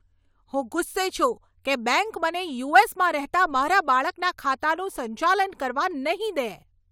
હું ગુસ્સે છું કે બેંક મને યુ.એસ.માં રહેતા મારા બાળકના ખાતાનું સંચાલન કરવા નહીં દે.